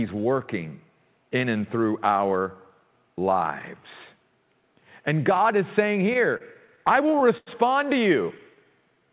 he's working in and through our lives. And God is saying here, I will respond to you.